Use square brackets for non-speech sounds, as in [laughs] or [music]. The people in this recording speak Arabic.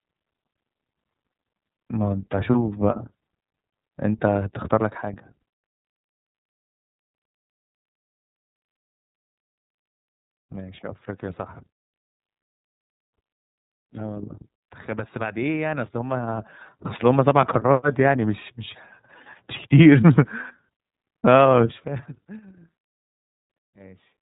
ما انت شوف بقى انت تختار لك حاجة ماشي افريقيا صح اه والله تخ- بس بعد ايه يعني اصل هما اصل هما سبع قارات يعني مش مش مش كتير [laughs] اه مش فاهم ماشي